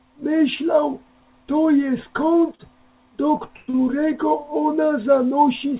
Myślał: — To jest kąt, do którego ona zanosi